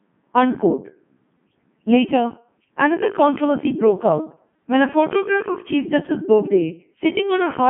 Unquote. Later, another controversy broke out when a photograph of Chief Justice Bobde sitting on a Harley